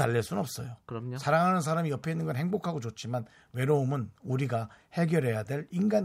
달랠 수는 없어요. 그럼요. 사랑하는 사람이 옆에 있는 건 행복하고 좋지만 외로움은 우리가 해결해야 될 인간